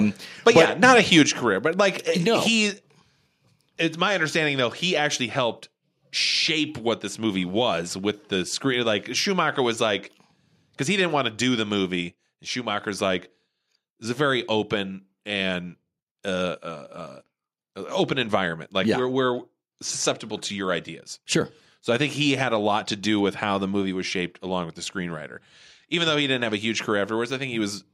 but, but, yeah, not a huge career, but like eh, no. he. It's my understanding though he actually helped shape what this movie was with the screen. Like Schumacher was like, because he didn't want to do the movie. Schumacher's like is a very open and uh, uh, uh, uh open environment. Like yeah. we're we're susceptible to your ideas. Sure. So I think he had a lot to do with how the movie was shaped, along with the screenwriter. Even though he didn't have a huge career afterwards, I think he was